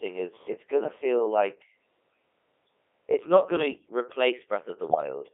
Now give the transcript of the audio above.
is it's going to feel like it's not going to replace Breath of the Wild.